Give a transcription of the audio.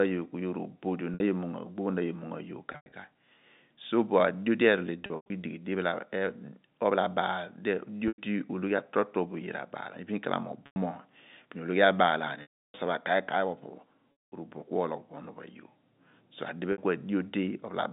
ayoor ku yoor r'oboh di ogbogh oniin ayon m'ungo aani iyoor kai kai. Ku adio di erol idipho ku adio di torobo ologhi oye abaal li ghalamo ken r'obum oony loor esi a'kaikai pho mo ngo bo nyodi ku ọlọ opo ku amem di ologhi atorobo oye